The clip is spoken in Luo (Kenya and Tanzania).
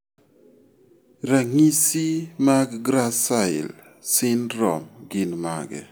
Ranyi mag GRACILE syndrome gin mage?